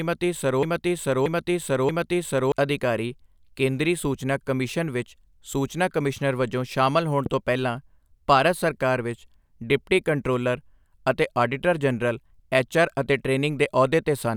ਸ਼੍ਰੀਮਤੀ ਅਧਿਕਾਰੀ, ਕੇਂਦਰੀ ਸੂਚਨਾ ਕਮਿਸ਼ਨ ਵਿੱਚ ਸੂਚਨਾ ਕਮਿਸ਼ਨਰ ਵਜੋਂ ਸ਼ਾਮਲ ਹੋਣ ਤੋਂ ਪਹਿਲਾ, ਭਾਰਤ ਸਰਕਾਰ ਵਿੱਚ ਡਿਪਟੀ ਕੰਟਰੋਲਰ ਅਤੇ ਆਡੀਟਰ ਜਨਰਲ ਐੱਚਆਰ ਅਤੇ ਟ੍ਰੇਨਿੰਗ ਦੇ ਅਹੁਦੇ ਤੇ ਸਨ।